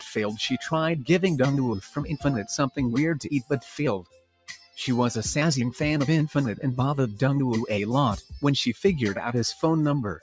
failed. She tried giving Dongwoo from Infinite something weird to eat but failed. She was a Sasaeng fan of Infinite and bothered Dongwoo a lot when she figured out his phone number.